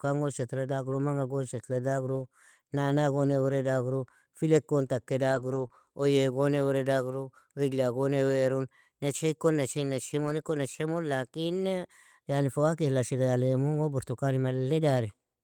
gon ishetladagru, منقة gon shetladagru, naana gon ewradgru, filekon takedagru, oye gon ewradagru, rijla gon ewarun, nejhikon nejhi nejhimonikon nejhimon, lakin, yani fuwakih la ashriya lemungo burtukani malle dari,